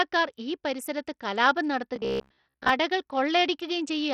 കൊള്ളക്കാർ ഈ പരിസരത്ത് കലാപം നടത്തുകയും കടകൾ കൊള്ളയടിക്കുകയും ചെയ്യ.